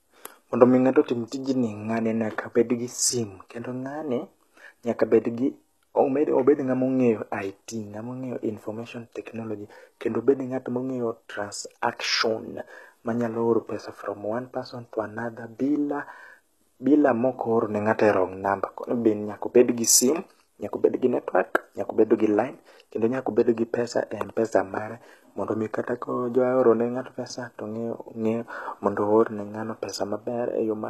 Mondo mi ng'ato otim tijni ng'ani nyaka bed gi simu kendo ng'ani obed ng'ama ongeyo IT, obed ng'atma ong'eyo information technology. kendo obed ng'atma ongeyo transaction monyalo oro pesa from one person to the other bila maok ooro ne ng'ato e wrong number. Koro nyaka obed gi simu, nyaka obed gi network, nyaka obed gi line kendo nyaka obed gi pesa e Mpesa mare mondo mi kata ka odwa oro ne ngato pesa tongeyo mondo oorne ngano pesa maber e yo